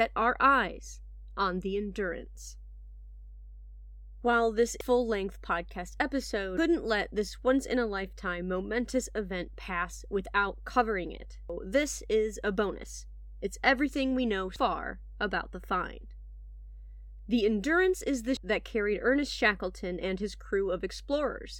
our eyes on the Endurance. While this full length podcast episode, couldn't let this once in a lifetime momentous event pass without covering it. So, this is a bonus. It's everything we know far about the find. The Endurance is the that carried Ernest Shackleton and his crew of explorers